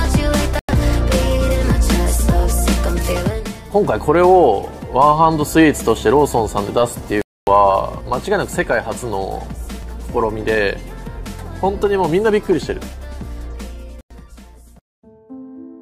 今回これをワンハンドスイーツとしてローソンさんで出すっていは間違いなく世界初の試みで本当にもうみんなびっくりしてる